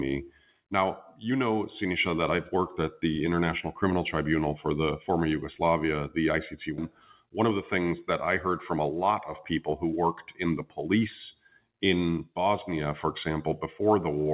me. Now, you know, Sinisha, that I've worked at the International Criminal Tribunal for the former Yugoslavia, the ICTY. And one of the things that I heard from a lot of people who worked in the police in Bosnia, for example, before the war,